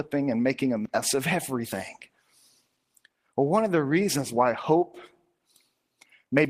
flipping and making a mess of everything. Well, one of the reasons why hope may